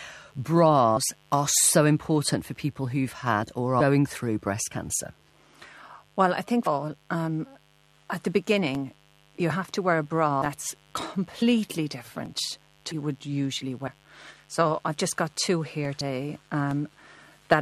bras are so important for people who've had or are going through breast cancer. Well, I think, all, um, at the beginning, you have to wear a bra that's completely different to you would usually wear. So I've just got two here today um, that